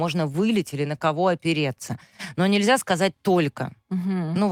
можно вылить или на кого опереться. Но нельзя сказать только только. Угу. Ну